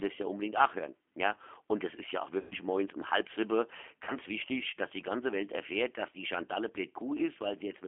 das ja unbedingt auch hören. Ja, und das ist ja auch wirklich morgens um halb sieben ganz wichtig, dass die ganze Welt erfährt, dass die Chandalle Blade Kuh ist, weil sie jetzt mit